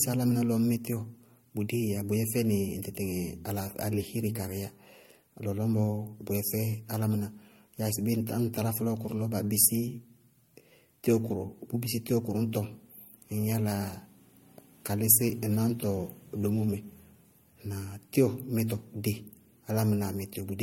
ŋsɩ álámɩná lɔ ŋñ mí tíwɔ, bʋdée yá, bʋyɛ fɛnɩ ŋñtítí níí alaa alihééri karɩí yá, lɔlɔñbɔɔ bʋyɛ fɛ álámɩná. Yáa sɩbé ñŋsɩ ŋtalá fɔlɔɔkʋrʋ lɔ ba bisí tíwɔ kʋrʋ, bʋʋ bisí tíwɔ kʋrʋ ñ tɔŋ, ŋñ yála ka lísí ŋ náñtɔ lomóo mɛ. Ŋnáa? Tíwɔ mítɔ dée bʋdé álámɩnáá mɩ tíwɔ bʋdé,